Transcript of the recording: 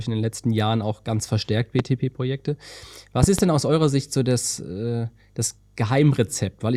ich, in den letzten Jahren auch ganz verstärkt BTP-Projekte. Was ist denn aus eurer Sicht so das, äh, das Geheimrezept? Weil